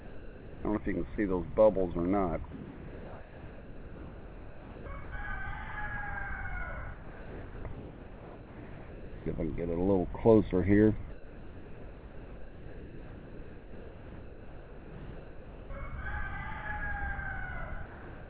don't know if you can see those bubbles or not. see if I can get it a little closer here.